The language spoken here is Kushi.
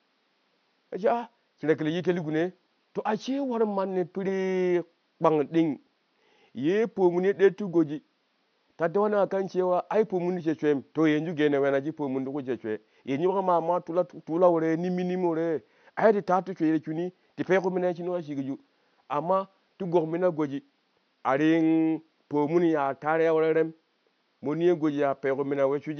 Na ce aa shi ta kelejii tel gunee to ashe war manni piri kpang ɗing yee pomun ye ɗeero ti goji ta tewani a kan cewa ai pomuni ti she shweem to yenju gee ne wena shi pomun ti ku she shwee yanju maƙa amma yula nimmi woro woro ye ai ti taattu shwee shunii ti pee ku minai shinu ka shikju amma ti gokmina goji a ti pomun ya taaroi ya we terem mo niyo goji ya pee ku minai we